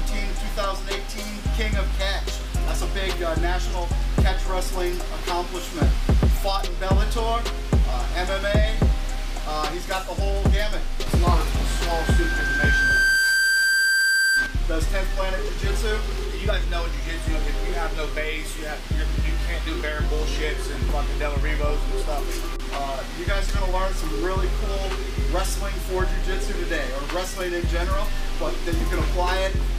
2018 King of Catch. That's a big uh, national catch wrestling accomplishment. Fought in Bellator, uh, MMA. Uh, he's got the whole gamut. It's a lot of small, stupid information that you have to have. Does 10th Planet Jiu Jitsu. You guys know Jiu Jitsu, if you have no base, you have you're, you can not do berimbolos and fucking Del Rivos and stuff. Uh, you guys are going to learn some really cool wrestling for Jiu-Jitsu today, or wrestling in general, but that you can apply it